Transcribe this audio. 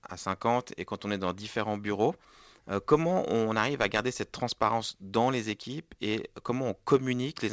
à 50, et quand on est dans différents bureaux, euh, comment on arrive à garder cette transparence dans les équipes et comment on communique les